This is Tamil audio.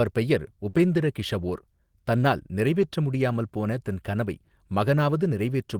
அவர் பெயர் உபெந்திரகிஷஓர் தன்னால் நிறைவேற்றமுடியாமல் போன தன் கனவை மகனாவது நிறைவேற்றுவான்